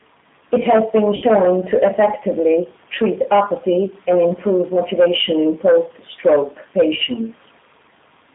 It has been shown to effectively treat apathy and improve motivation in post-stroke patients.